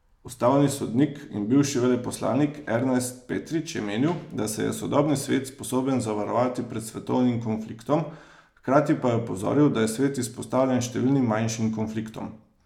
Ustavni sodnik in bivši veleposlanik Ernest Petrič je menil, da se je sodobni svet sposoben zavarovati pred svetovnim konfliktom, hkrati pa je opozoril, da je svet izpostavljen številnim manjšim konfliktom.